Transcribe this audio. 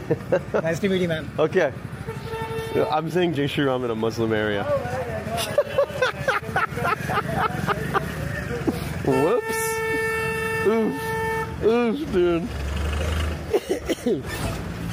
Jay. nice to meet you, man. Okay. I'm saying Jai Shree Ram in a Muslim area. Whoops. Oof. Oof, dude.